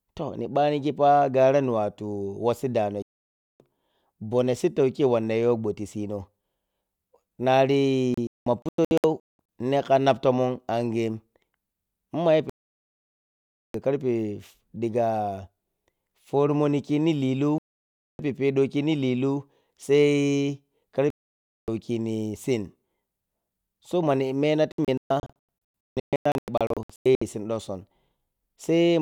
To ni ɓanihji pa gar ani watu wassa da nokeyi banneh sittaw kyeyi wanna yow gbo ti sino nari ma puzo yani, neh kha nab tomon anghiyim imma yapidi diga karpe diga poromonni khini lillu, karpa pe daw kini lillu sai kampe kini sin, sei mani men ani ming mani mana ni ni ɓarow sai sin ɗosson, sel